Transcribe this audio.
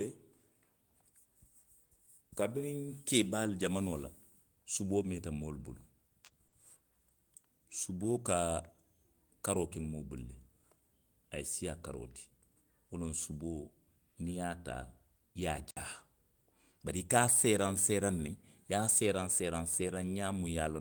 de. kabiriŋ keebaalu jamanoo la. suboo meeta moolu bulu. Suboo ka karoo ke moo bulu le. A ye siiyaa karoo ti. Wo loŋ suboo, niŋ i ye a taa. i ye a jaa. Bari i ka a seeraŋ seeraŋ ne, i ye a seeraŋ, seeraŋ seeraŋ ňaa muŋ ye a loŋ